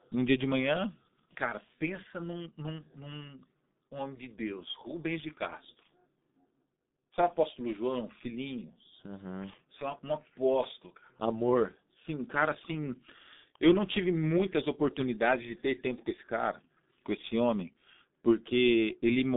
E um dia de manhã, cara, pensa num, num, num homem de Deus, Rubens de Castro. Sabe apóstolo João, filhinhos? Uhum. Assim, um, apóstolo, cara. Amor. Sim, um cara assim. Eu não tive muitas oportunidades de ter tempo com esse cara, com esse homem, porque ele